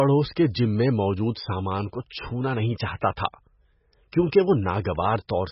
پڑوس کے جم میں موجود سامان کو چھونا نہیں چاہتا تھا کیونکہ وہ ناگوار طور